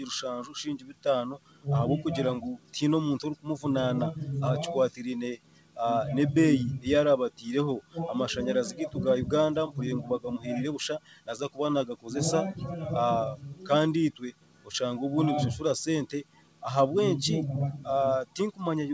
rushanju shingi bitaano kugira ngo tiine omuntu orikumuvunaana aha kikwatiriine nebeyi yarabatireho amashanyarazi gitu uganda mpurire ngu bagamuhirire busha naza kuba nagakozesa kandi itwe oshanga obundi nitushura sente aha bwenki tinkumanya